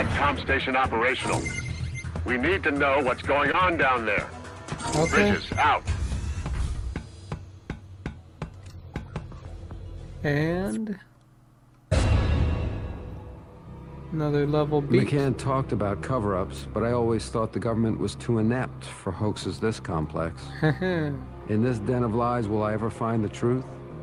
com station operational. We need to know what's going on down there. Okay. Bridges, out. And... Another level beat. McCann talked about cover-ups, but I always thought the government was too inept for hoaxes this complex. In this den of lies, will I ever find the truth?